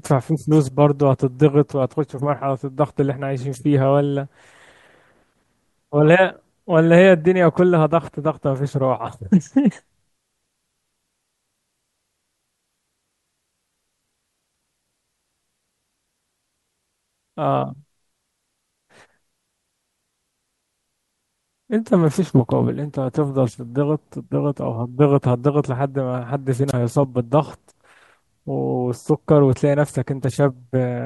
هتدفع فيه فلوس برضه هتضغط وهتخش في مرحلة الضغط اللي احنا عايشين فيها ولا ولا هي ولا هي الدنيا كلها ضغط ضغط مفيش راحة اه انت مفيش مقابل انت هتفضل تضغط تضغط او هتضغط هتضغط لحد ما حد فينا هيصاب بالضغط والسكر وتلاقي نفسك انت شاب